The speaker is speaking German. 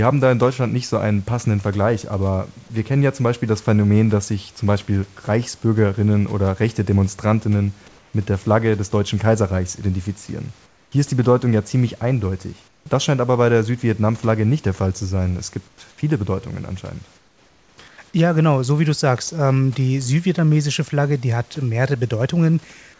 haben da in Deutschland nicht so einen passenden Vergleich, aber wir kennen ja zum Beispiel das Phänomen, dass sich zum Beispiel Reichsbürgerinnen oder rechte Demonstrantinnen mit der Flagge des Deutschen Kaiserreichs identifizieren. Hier ist die Bedeutung ja ziemlich eindeutig. Das scheint aber bei der Südvietnam-Flagge nicht der Fall zu sein. Es gibt viele Bedeutungen anscheinend. Ja, genau, so wie du sagst. Ähm, die südvietnamesische Flagge, die hat mehrere Bedeutungen